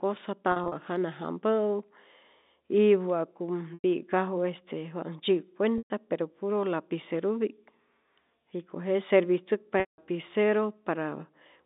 cosa pa wa' jana jampä'u, y wa'kum ti'kaju este, wa ntzyi cuenta pero puro lapicerupi'k, jiko' jete servitzäkpa lapicero para